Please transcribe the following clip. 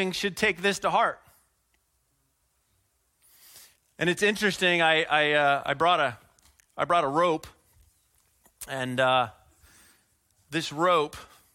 should take this to heart. And it's interesting, I, I, uh, I, brought, a, I brought a rope, and uh, this rope